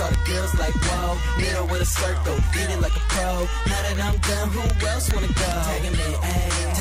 all the girls like, whoa. Middle with a circle, beat it like a pro. Now that I'm done, who else wanna go? Tagging me, ayy,